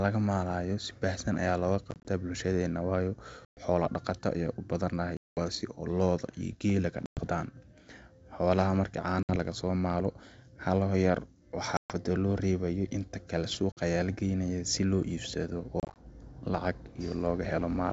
laga maalayo si baahsan ayaa looga qabtaa bulshadeena waayo xoola dhaqato ayaa u badan ,kuwaaasi oo looda iyo geelaga dhaqdaan ,xoolaha marki caanaha lagasoo maalo haloho yar oo xafada loo reebayo ,inta kale suuqa ayaa la geynayaa si loo iibsado oo lacag iyo looga helo maal.